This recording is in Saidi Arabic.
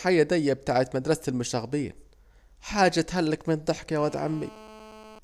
المسرحية ديه بتاعت مدرسة المشاغبين حاجة تهلك من الضحك يا واد عمي